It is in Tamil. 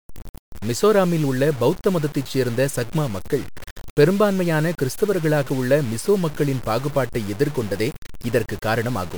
மிஸோராம்மில் உள்ள பௌத்த மதத்தைச் சேர்ந்த சக்மா மக்கள், பெரும்பான்மையான கிறிஸ்துவர்களாக உள்ள மிஸோ மக்களின் பாகுபாட்டை எதிர்கொண்டதே இதற்குக் காரணமாகும்.